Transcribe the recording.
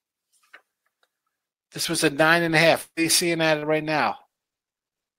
This was a nine and a half. are you seeing at it right now?